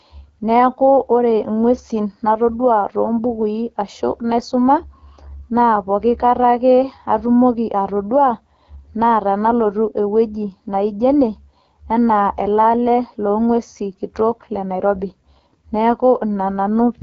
neeku ore ing'uesin natodua toombukui ashu naisuma naa poki kata ake atumoki atodua naa tenalotu ewueji naijo ene enaa ele ale kitok loo ng'usei le nairobi.